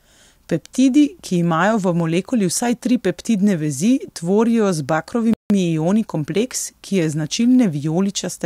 Peptidi, ki imajo v molekuli vsaj tri peptidne vezi, tvorijo z bakrovimi ioni kompleks, ki je značilne vijoličaste